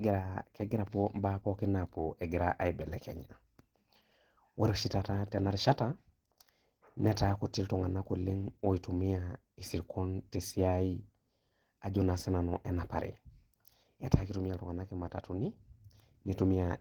kegira mbaa pookin apuo egira aibelekenya, ore oshi taata tenarishata netaa kutik ltunganak oleng oitumia isirkon tesiai ajo naa sinanu enapare, ata kitumia ltunganak imatatuni nitumia